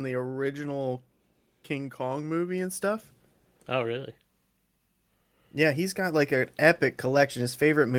the original King Kong movie and stuff. Oh, really? Yeah, he's got like an epic collection. His favorite movie is